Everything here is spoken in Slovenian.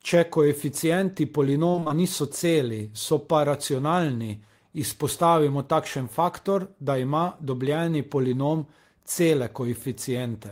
Če koeficienti polinoma niso celi, so pa racionalni, izpostavimo takšen faktor, da ima dobljeni polinom cele koeficiente.